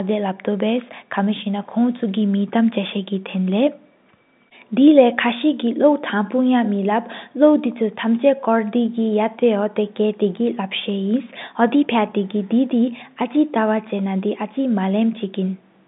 ཁ་མི་སེ་ནུ་ལོན་ཆུ་གི་མེ་སྟམ། ཆེ་ས་གི་ལེ་ན་དུས་ལས་ཁ་ཟི་གི་། ལ་བུ་ཐ་ཕོ་ཡ་ལ་བུ་མི་ཕེའུ་དགུ་གཏོར་གི་དེ། ཡ་འདྲ་ཧོ་ཀྱད་གི་ལཇ་དེ་ལས་སྐྱེ་དེ་། གོ་དེ་སྤྱེ་གི་དེ་ཐ་འཐུ་གཙན་ན་འཆི་གུ། མ་ལམ་གཅིག་ཉིན་རན།